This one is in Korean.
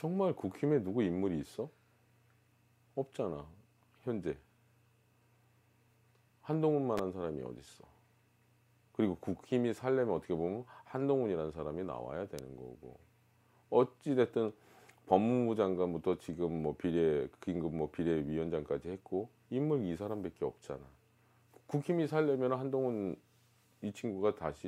정말 국힘에 누구 인물이 있어? 없잖아 현재 한동훈만한 사람이 어딨어 그리고 국힘이 살려면 어떻게 보면 한동훈이라는 사람이 나와야 되는 거고 어찌 됐든 법무부 장관부터 지금 뭐 비례 긴급 뭐 비례위원장까지 했고 인물 이 사람밖에 없잖아. 국힘이 살려면 한동훈 이 친구가 다시